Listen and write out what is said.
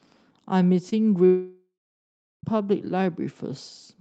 I'm meeting Rance Public Library first